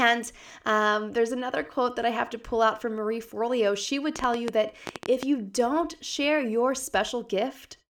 And um, there's another quote that I have to pull out from Marie Forleo. She would tell you that if you don't share your special gift